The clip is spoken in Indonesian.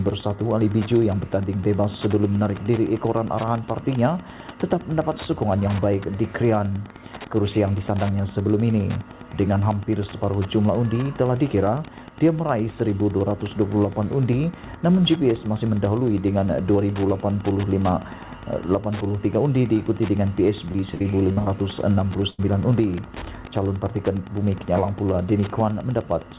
bersatu Ali Biju yang bertanding bebas sebelum menarik diri ekoran arahan partinya tetap mendapat sokongan yang baik di Krian, kerusi yang disandangnya sebelum ini. Dengan hampir separuh jumlah undi telah dikira, dia meraih 1.228 undi, namun GPS masih mendahului dengan 2.085 83 undi diikuti dengan PSB 1569 undi. Calon Partikan Bumi Kenyalang pula Deni Kwan mendapat